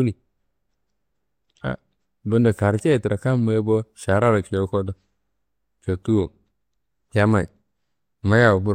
Ah bundo karceyi tra kam mayi bo. Šararo ciyia kodu, cottuwo yammayi Mayiyaro burowo